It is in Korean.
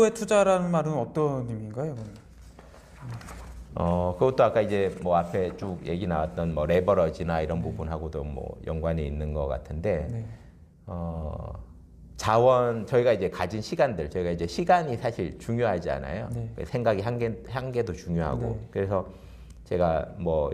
투자라는 말은 어떤 의미인가요? 이건? 어, 그것도 아까 이제 뭐 앞에 쭉 얘기 나왔던 뭐 레버러지나 이런 네. 부분하고도 뭐 연관이 있는 것 같은데, 네. 어, 자원, 저희가 이제 가진 시간들, 저희가 이제 시간이 사실 중요하지 않아요. 네. 그 생각이 한계, 한계도 중요하고. 네. 그래서 제가 뭐